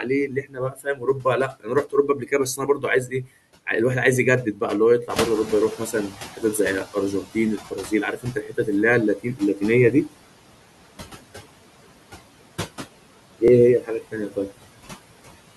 عليه اللي احنا بقى فاهم أوروبا لا أنا رحت أوروبا قبل كده بس أنا برضو عايز إيه ع- الواحد عايز يجدد بقى اللي هو يطلع بره أوروبا يروح مثلا حتت زي أرجنتين البرازيل عارف أنت الحتت اللي هي اللاتين اللاتينية دي ايه هي الحاجة التانية طيب؟